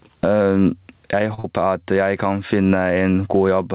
Jeg håper at jeg kan finne en god jobb